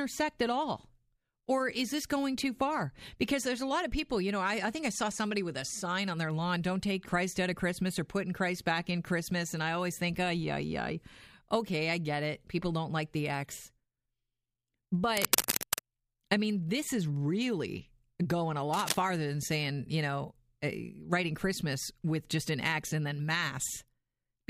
intersect at all? Or is this going too far? Because there's a lot of people, you know, I, I think I saw somebody with a sign on their lawn, don't take Christ out of Christmas or putting Christ back in Christmas. And I always think, ay, yeah, yeah, Okay, I get it. People don't like the X. But I mean, this is really going a lot farther than saying, you know, eh, writing Christmas with just an X and then mass